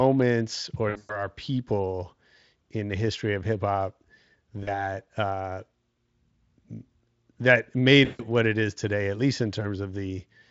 moments or there are people in the history of hip hop that uh, that made what it is today, at least in terms of the